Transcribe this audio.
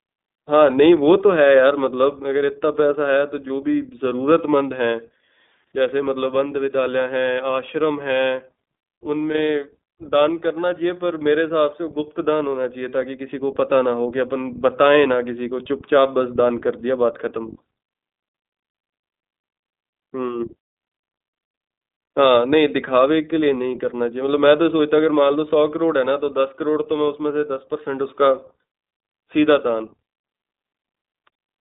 हाँ नहीं वो तो है यार मतलब अगर इतना पैसा है तो जो भी जरूरतमंद हैं जैसे मतलब अंध विद्यालय हैं आश्रम हैं उनमें दान करना चाहिए पर मेरे हिसाब से गुप्त दान होना चाहिए ताकि किसी को पता ना हो कि अपन बताएं ना किसी को चुपचाप बस दान कर दिया बात खत्म हम्म हाँ नहीं दिखावे के लिए नहीं करना चाहिए मतलब मैं तो सोचता अगर मान लो सौ करोड़ है ना तो दस करोड़ तो मैं उसमें से दस परसेंट उसका सीधा दान